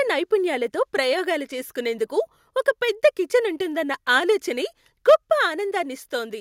నైపుణ్యాలతో ప్రయోగాలు చేసుకునేందుకు ఒక పెద్ద కిచన్ ఉంటుందన్న ఆలోచనే గొప్ప ఆనందాన్ని ఇస్తోంది.